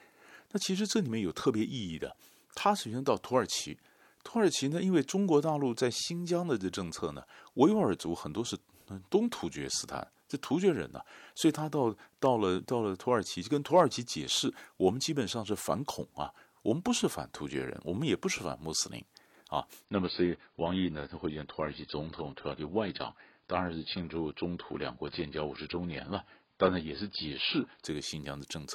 那其实这里面有特别意义的，他首先到土耳其。土耳其呢，因为中国大陆在新疆的这政策呢，维吾尔族很多是东突厥斯坦，这突厥人呢，所以他到到了到了土耳其，就跟土耳其解释，我们基本上是反恐啊，我们不是反突厥人，我们也不是反穆斯林啊。那么所以王毅呢，他会见土耳其总统、土耳其外长。当然是庆祝中土两国建交五十周年了，当然也是解释这个新疆的政